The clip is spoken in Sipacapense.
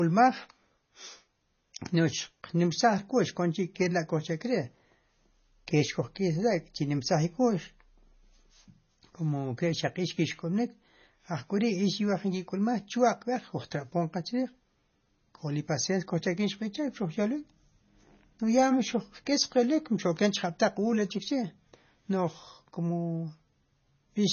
k'ulmaj nu'j xqnimrsaj rk'u'x konchi' kela' kojcha'kri ke xkojk'isla' chi nimrsaj i k'ux kumo nkare' xaq ix kixk'ulmnik ajk'ori' ix iwa jin ki k'ulmaj chaq kb'ej xkujtrab'poon ke chriij k'ool i pasens kojcha xqb'ij chre' xuj yolwik kumo ya mixuqk'is qyolwik mixoken jab'taq u'la' chik chi' nuj kumo kb'ixik